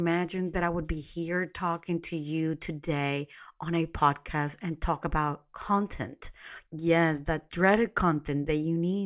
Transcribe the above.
imagined that I would be here talking to you today on a podcast and talk about content. Yes, that dreaded content that you need